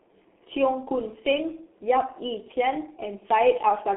Cheong Koon Seng Yap Ee Chian and Syed Alsagoff